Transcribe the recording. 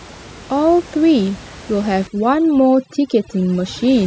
all three will have one more ticketing machine